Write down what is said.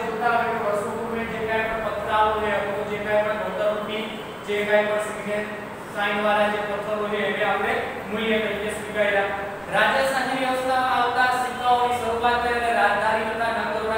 જોતા હોય પશુ પૂર્વે જે કાંઈ પણ પથરાઓ છે અમુક જે કાંઈ પણ નોતરૂપી જે કાંઈ પણ સિગ્નેટ સાઇન વાળા જે પથ્થરો છે એને આપણે મૂલ્ય તરીકે સ્વીકાર્યા રાજસ્થાનની વ્યવસ્થામાં આવતા સિક્કાઓની શરૂઆત કરીને રાજધાની તથા નગરોના